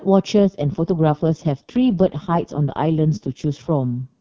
watchers and photographers have three bird hides on the islands to choose from